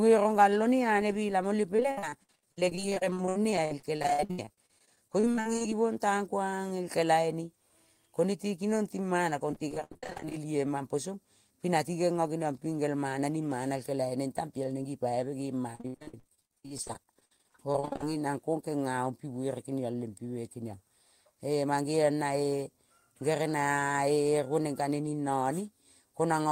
muge rong galo ne ane bela mole peleng-a le gereng mone-a el kelaine-a. Koiung mange givong tang kuang el kelaine konte ki nong ting mana, konte keriong neta na neli-a mampo song ging nati gengo geniong ping gel mana ning mana el kelai neng tang piel neng gipaive gema ne. Peleng esa oro mange nang kong kenga ong pi vere lempe me-kengiong. E-mangeong nae ere na ae roneng kane ning nane ko nanga